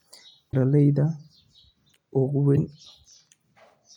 Beeralayda ugu weyn.